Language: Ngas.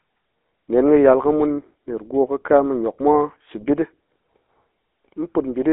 nen kɨ yal kɨmun ner kɨ go kɨ kam kɨ ngyok mwa shi ɓɨt ɗi, mu put ɓɨt ɗi